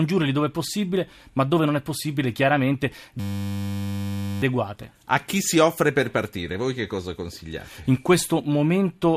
ricongiurli dove è possibile, ma dove non è possibile chiaramente di adeguate. A chi si offre per partire? Voi che cosa consigliate? In questo momento